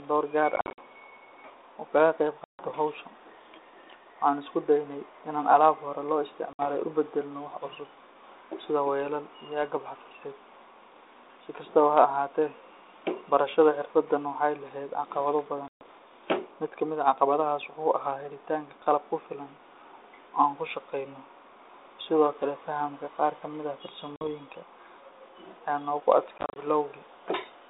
door gaar ah oo uu kaga qaybqaato hawsha. Waxaan isku daynay inaan alaab hore loo isticmaalay u beddelno wax cusub sida weelal iyo agab xafiiseed. Si kastaba ha ahaatee, barashada xirfaddan waxay lahayd caqabado badan. Mid ka mid ah caqabadahaas wuxuu ahaa helitaanka qalab ku filan oo aan ku shaqayno, sidoo kale fahamka qaar ka mid ah farsamooyinka ayaa aad noogu adkaa bilowgii.